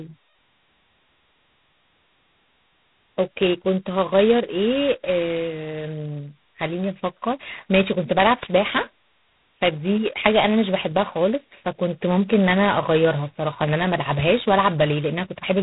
حلو. اوكي كنت هغير ايه آم، خليني افكر ماشي كنت بلعب سباحه فدي حاجة أنا مش بحبها خالص فكنت ممكن إن أنا أغيرها الصراحة إن أنا ما ألعبهاش وألعب باليه لأن أنا كنت بحب